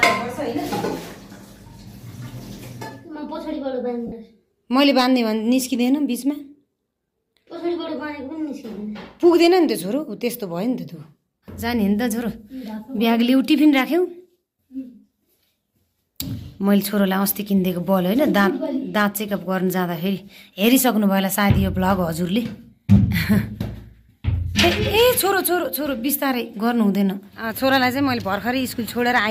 लानुपर्छ होइन म गएर बाँध्दैछु मैले बाँध्ने भने निस्किँदैन बिचमा पुग्दैन नि त छोरो त्यस्तो भयो नि त तँ जाने नि त छोरो ब्याग ल्याउ टिफिन राख्यौ मैले छोरोलाई अस्ति किनिदिएको बल होइन दाँत दाँत चेकअप गर्न जाँदाखेरि हेरिसक्नु भयो होला सायद यो भ्लग हजुरले ए छोरो छोरो छोरो बिस्तारै गर्नु हुँदैन छोरालाई चाहिँ मैले भर्खरै स्कुल छोडेर